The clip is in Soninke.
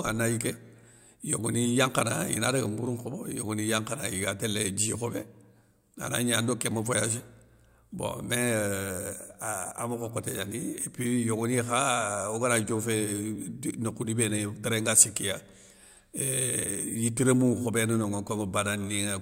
ana yigué, yogoniy yankhana ina daga mbourou nkhobo, yogoniy yankhana iga télé dji khobé, anagni ando kéma voyagé, bon mé euuh a mokho nkhoté gnani, épi yoggono kha ogana dioffé, di nokhou ni béni train nga sikiya, éuuh yite rémounŋa khobéne nonŋa kom banane ni,